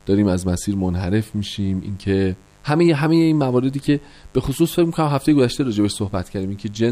داریم از مسیر منحرف میشیم اینکه همه همه این مواردی که به خصوص فکر میکنم هفته گذشته راجبه صحبت کردیم اینکه جنس